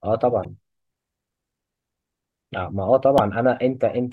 اه طبعا آه، ما هو طبعا انا انت انت